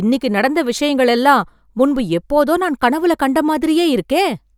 இன்னிக்கு நடந்த விஷயங்கள் எல்லாம், முன்பு எப்போதோ, நான் கனவுல கண்ட மாதிரியே இருக்கே...